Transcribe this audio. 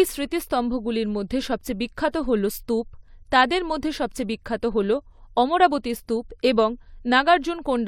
স্মৃতিস্তম্ভগুলির মধ্যে সবচেয়ে বিখ্যাত হল স্তূপ, তাদের মধ্যে সবচেয়ে বিখ্যাত হল অমরাবতী স্তূপ এবং নাগার্জুনকোন্ডা